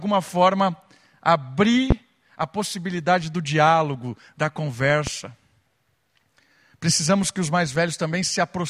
alguma forma, abrir a possibilidade do diálogo, da conversa. Precisamos que os mais velhos também se